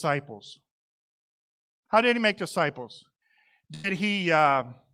disciples? How did he make disciples? Did he uh,